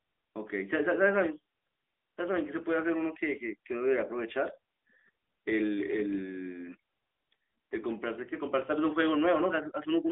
ok. ¿Sabes, sabes, sabes, sabes también que se puede hacer uno que, que, que uno debería aprovechar? El, el, el comprarse, que comprarse tal vez un juego nuevo, ¿no? Hace hace uno, uno